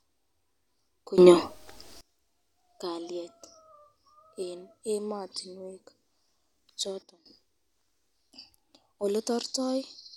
konyo kalyet eng ematinwek choton, oletortoi